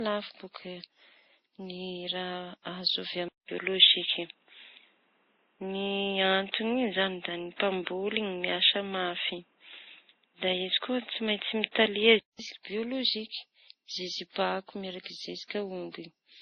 lafo boaka ny raha azo avy amin'ny bioloziky iñy. Ny anton'iñy iizañy da ny mpamboly iñy miasa mafy da izy koa tsy maintsy mitalia zeziky bioloziky zezi-pako miaraky zezik'aomby;